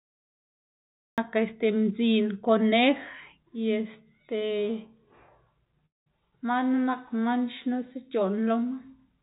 nak este mdzin, konej y este manu nak man xnusa c̲h̲oꞌn loma.